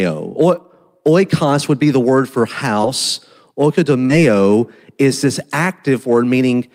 O, oikos would be the word for house. Oikodomeo is this active word meaning